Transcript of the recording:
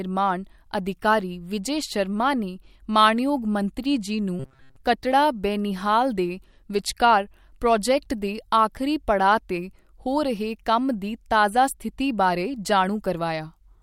ਨਿਰਮਾਣ ਅਧਿਕਾਰੀ ਵਿਜੈ ਸ਼ਰਮਾ ਨੇ ਮਾਣਯੋਗ ਮੰਤਰੀ ਜੀ ਨੂੰ ਕਟੜਾ ਬਨਿਹਾਲ ਦੇ ਵਿਚਕਾਰ ਪ੍ਰੋਜੈਕਟ ਦੇ ਆਖਰੀ ਪੜਾਅ ਤੇ ਹੋ ਰਹੇ ਕੰਮ ਦੀ ਤਾਜ਼ਾ ਸਥਿਤੀ ਬਾਰੇ ਜਾਣੂ ਕਰਵਾਇਆ।